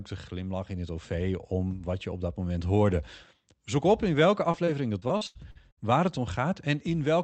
glimlach in het OV om wat je op dat moment hoorde? Zoek op in welke aflevering dat was, waar het om gaat en in welke